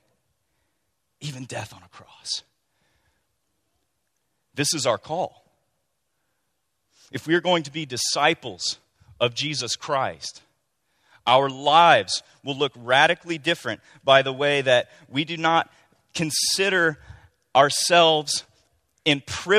even death on a cross. This is our call. If we are going to be disciples of Jesus Christ, our lives will look radically different by the way that we do not consider ourselves in